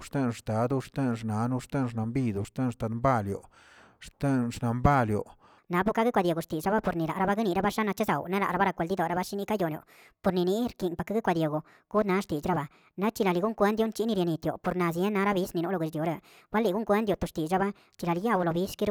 xten xtado, xten xnado, xten xnabido, xten xtanbalioꞌ, xten xnanbalioꞌ, naꞌ bokaguekwadioꞌ kuxtish raba pornila rabaguernila baxaanachezaoꞌ nara ba kwaldido bara bashinika yono, porninir kin pakig padiaw kudnaxtichkidiaba nachiraligonkwenyo chininaritioꞌ por nazien naraꞌa bisninolo gochdiorer wali gon kwendioꞌ to xtichaba chiralchyawlobill